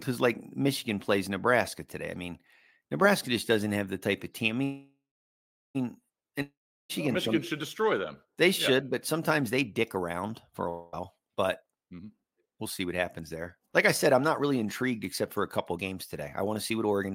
because like Michigan plays Nebraska today. I mean, Nebraska just doesn't have the type of team. I mean, and Michigan well, Michigan some, should destroy them. They yeah. should, but sometimes they dick around for a while but mm-hmm. we'll see what happens there. Like I said, I'm not really intrigued except for a couple games today. I want to see what Oregon